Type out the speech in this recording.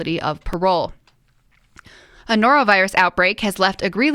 of parole. A norovirus outbreak has left a Greeley